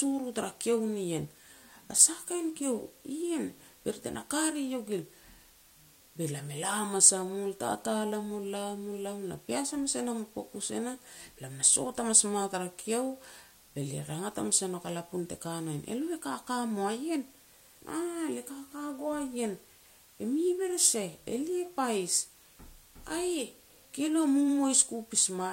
tasur tara kiu nien", "A sah kain kiu", "Ien be ri te na ka ri iogil." Be lam e la hamas a mul tatal a mul be lam na pias hamas e nam u pokus e nah, be lam na sot hamas mua tara kiu, be lia rangat hamas e nok a lapun te ka na ien, "Elo e kaka mua ien", "Aah, lia kaka gua ien", "E mi bere seh", "Elia pais", "Aih, ke lo kuj mumois ku pas mua